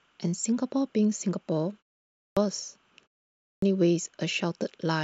and Singapore being Singapore was many ways A sheltered